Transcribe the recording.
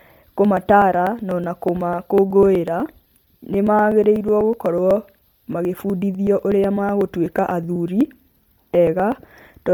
matara magũkũngũra, nĩmagĩrĩire gũkorwo makĩonia ũrĩa megũtũĩka athuri ega